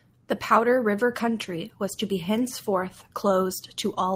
The Powder River Country was to be henceforth closed to all